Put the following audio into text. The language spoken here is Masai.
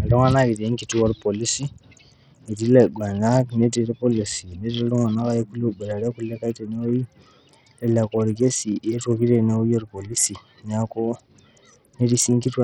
iltunganak etii enkituo orpolisi , etii ilaiguanak netii irpolisi , netii iltunganak oboitare ilkulikae tenewueji elelek aa orkesi etuoki tenewuei oropolisi neaku netii sii nkituak